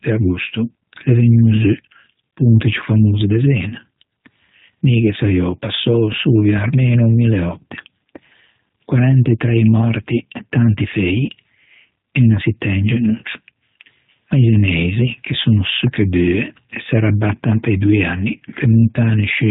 de agosto l'é vegnuo zu o ponte ciù famoso de Zena. Mi ghe saiò passou sovia armeno mille òtte. Quarantetrei mòrti e tanti ferii e unna çittæ in zenoggio. Ma i zeneixi che son sucche due se rabattan pe doî anni pe montâne sciù